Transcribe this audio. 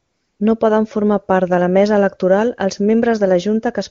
No poden formar part de la Mesa Electoral els membres de la Junta que es